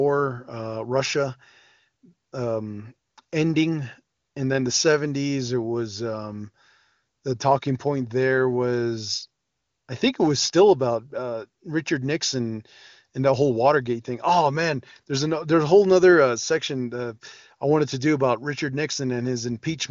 war uh, russia um, ending and then the 70s it was um, the talking point there was i think it was still about uh, richard nixon and that whole watergate thing oh man there's a there's a whole nother uh, section uh, i wanted to do about richard nixon and his impeachment